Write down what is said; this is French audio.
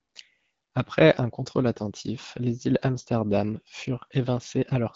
Après un contrôle attentif, les îles Amsterdam furent évincées à leur